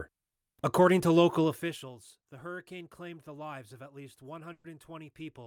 According to local officials, the hurricane claimed the lives of at least 120 people